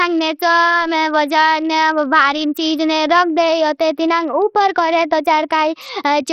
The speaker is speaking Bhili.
आंगने चो वजन भारीन चीजने रख देई। ते तीन आंग उपर करेण तो चार काई